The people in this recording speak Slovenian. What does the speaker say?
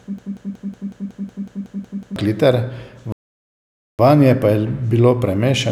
liter, vanje pa je bilo primešanih